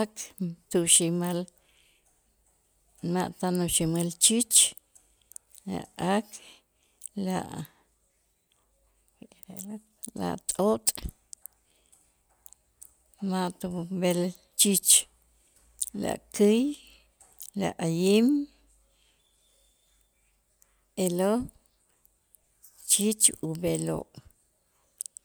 aak tuxi'imal ma'- ma' tanuxi'mal chich a' aak la't'ot' ma' tub'el chich la'käy la'ayim je'lo' chich ub'eloo'